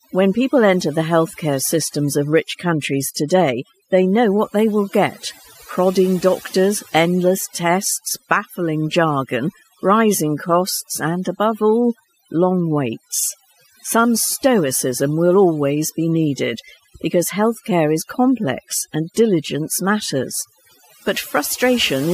When people enter the healthcare systems of rich countries today, they know what they will get prodding doctors, endless tests, baffling jargon, rising costs, and above all, long waits. Some stoicism will always be needed because healthcare is complex and diligence matters. But frustration